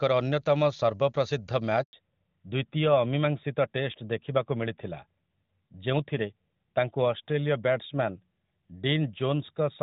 ଅନ୍ୟତମ ସର୍ବପ୍ରସିଦ୍ଧ ମ୍ୟାଚ୍, ଦ୍ୱିତୀୟ ଅମୀମାଂସିତ ଟେଷ୍ଟ ଦେଖିବାକୁ ମିଳିଥିଲା, ଯେଉଁଥିରେ ତାଙ୍କୁ ଅଷ୍ଟ୍ରେଲୀୟ ବ୍ୟାଟ୍ସମ୍ୟାନ୍ ଡିନ୍ ଜୋନ୍ସ୍‌ଙ୍କ